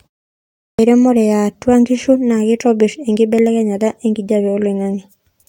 eremore eeatua nkishu na keitobir embelekenyata enkijape oloingangi